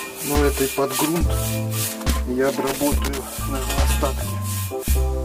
вот ну, это и под грунт я обработаю на остатки.